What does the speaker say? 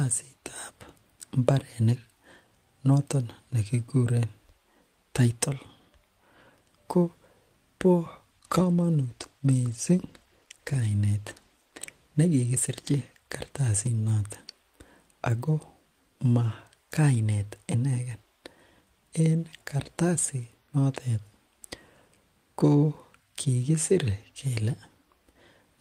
karatasitab mbarenik ii noton ne kikuren tittle ko bo kamanut mising kainet ne kikisirchi kartasinotet, ako ma kainet ineken, en kartasinotet ko kikisire kele,